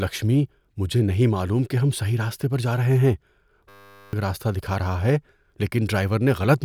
لکشمی، مجھے نہیں معلوم کہ ہم صحیح راستے پر جا رہے ہیں۔ الگ راستہ دکھا رہا ہے لیکن ڈرائیور نے غلط